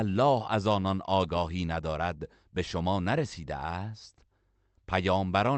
الله از آنان آگاهی ندارد به شما نرسیده است پیامبرانشان